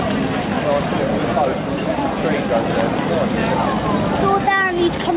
Door down, he's coming